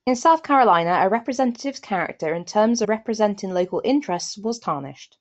In South Carolina, a representative's character in terms of representing local interests was tarnished.